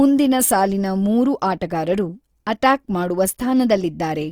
ಮುಂದಿನ ಸಾಲಿನ ಮೂರೂ ಆಟಗಾರರು ಅಟ್ಯಾಕ್‌ ಮಾಡುವ ಸ್ಥಾನದಲ್ಲಿದ್ದಾರೆ.